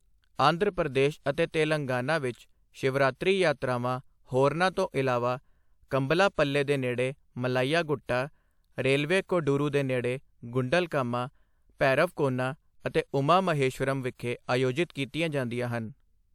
ਆਂਧਰਾ ਪ੍ਰਦੇਸ਼ ਅਤੇ ਤੇਲੰਗਾਨਾ ਵਿੱਚ, ਸ਼ਿਵਰਾਤਰੀ ਯਾਤਰਾਵਾਂ ਹੋਰਨਾਂ ਤੋਂ ਇਲਾਵਾ ਕੰਭਲਾਪੱਲੇ ਦੇ ਨੇੜੇ ਮਲਾਈਆ ਗੁੱਟਾ, ਰੇਲਵੇ ਕੋਡੂਰੂ ਦੇ ਨੇੜੇ ਗੁੰਡਲਕਾਮਾ, ਭੈਰਵਕੋਨਾ ਅਤੇ ਉਮਾ ਮਹੇਸ਼ਵਰਮ ਵਿਖੇ ਅਯੋਜਿਤ ਕੀਤੀਆਂ ਜਾਂਦੀਆਂ ਹਨ।